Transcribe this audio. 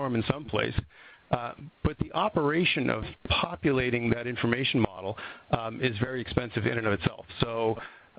form in some place. Uh, but the operation of populating that information model um, is very expensive in and of itself. So